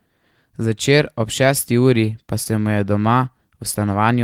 Zvečer ob šesti uri pa se mu je doma v stanovanju